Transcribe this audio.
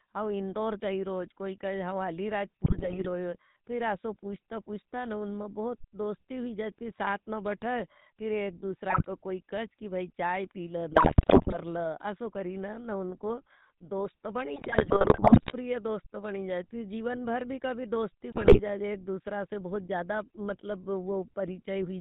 हम इंदौर जयीरोज़ कोई कहेस हाऊ अलीराजपुर जयरोज। फिर ऐसो पूछता पूछता नो उनामा बहुत दोस्ती हुई जाट। फिर साथ मा बैठते एक दूसरा का कोई क़हत की भाई चाय पी ल नास्तो कर ला। ऐसो करीना उनको दोस्त बनी जाट। फिर जीवन भर दोस्ती बनी जात। पर एक दूसरा का पूछता बहुत साते वाला गेतने